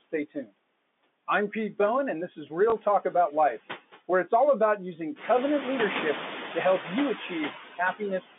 Stay tuned. I'm Pete Bowen, and this is Real Talk About Life where it's all about using covenant leadership to help you achieve happiness